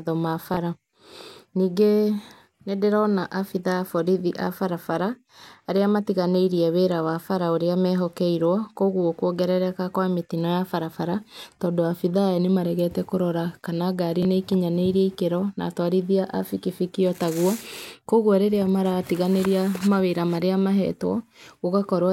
ma bara. Ningĩ nĩ ndĩrona abithaa a borithi a barabara, arĩa matiganĩirie wĩra wa bara ũrĩa mehokeirwo, kũguo kuongerereka kwa mĩtino ya barabara, tondũ abithaa aya nĩ maregete kũrora kana ngari nĩ ikinyanĩirie ikĩra, na atwarithia a bikibiki o ta guo. Kũguo rĩrĩa maratiganĩria mawĩra marĩa maheetwo, gũgakorwo